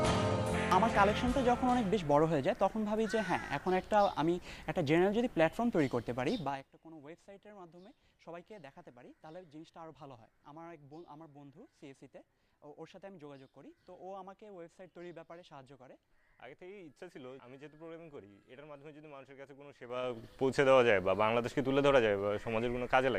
কালেকশনটা যখন অনেক বেশ বড় হয়ে যায় তখন ভাবি যে হ্যাঁ এখন একটা আমি একটা জেনারেল যদি প্ল্যাটফর্ম তৈরি করতে পারি বা একটা কোনো ওয়েবসাইটের মাধ্যমে সবাইকে দেখাতে পারি তাহলে জিনিসটা আরও ভালো হয় আমার এক আমার বন্ধু সিএসিতে ওর সাথে আমি যোগাযোগ করি তো ও আমাকে ওয়েবসাইট তৈরির ব্যাপারে সাহায্য করে আগে থেকেই ইচ্ছা ছিল আমি যেহেতু প্রোগ্রামিং করি এটার মাধ্যমে যদি মানুষের কাছে কোনো সেবা পৌঁছে দেওয়া যায় বা বাংলাদেশকে তুলে ধরা যায় বা সমাজের কোনো কাজে